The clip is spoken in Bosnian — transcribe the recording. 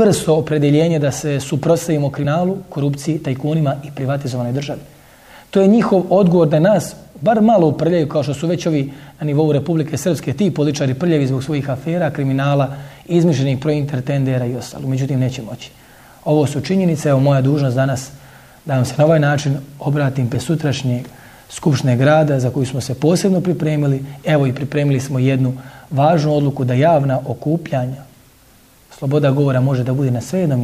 čvrsto opredeljenje da se suprostavimo kriminalu, korupciji, tajkunima i privatizovanoj državi. To je njihov odgovor da nas bar malo uprljaju kao što su već ovi na nivou Republike Srpske ti političari prljavi zbog svojih afera, kriminala, izmišljenih prointertendera i ostalo. Međutim, neće moći. Ovo su činjenice, evo moja dužnost danas da vam se na ovaj način obratim prije sutrašnjeg Skupštine grada za koju smo se posebno pripremili. Evo i pripremili smo jednu važnu odluku da javna okupljanja, sloboda govora može da bude na sve jednom